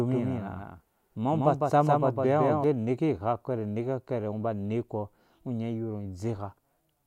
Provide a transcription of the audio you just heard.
atomi irharha ha ama ungo uba utsammɔ ba adeyiwe ungo gɛ umeke igha ukpɛrɛ neke akɛrɛ ungo uba utammɔ ba adeiyiwa ungo ge uneka igha ukpɛrɛ neka akɛrɛ ungo uba uneko ungo inayawɔ iyornga idzeka